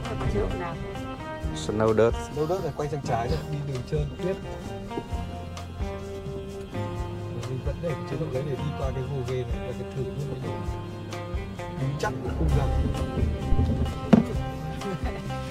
snow dirt snow dirt này quay sang trái này đi đường trơn biết mình vẫn để chế độ đấy để đi qua cái gồ ghề này và cái thử như vậy để chắc cũng không gặp